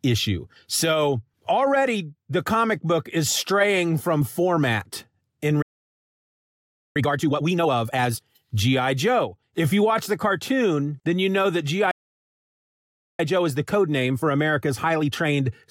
issue. So already the comic book is straying from format in regard to what we know of as G.I. Joe. If you watch the cartoon, then you know that G.I. Joe is the code name for America's highly trained